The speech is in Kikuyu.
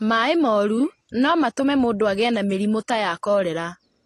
Maaĩ moru no matũme mũndũ agĩe na mĩrimũ ta ya kolera.